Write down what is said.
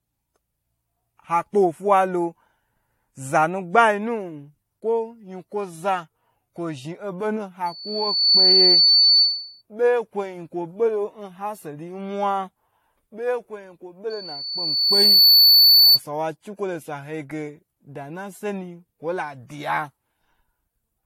ha kpewo fuwa lo, zanu gbayi nu kwo nyikwoza kwozhin obo nu hakuwo kpeye. beye kwo yin kwo bo lo nna asenyi nmwa, kwo zhi obonakwo be nakpe mi kpeyi awusawa chikwonuge da na seni kwoladiya